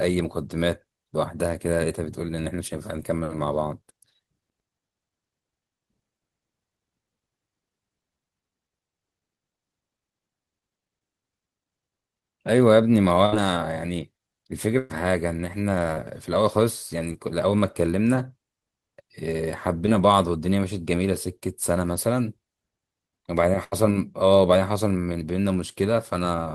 اي مقدمات لوحدها كده لقيتها بتقول لي ان احنا مش هينفع نكمل مع بعض ايوه يا ابني ما هو انا يعني الفكرة في حاجة ان احنا في الاول خالص يعني ك- اول ما اتكلمنا إيه، حبينا بعض والدنيا مشيت جميلة سكة سنة مثلا وبعدين حصل اه وبعدين حصل من بيننا مشكلة فأنا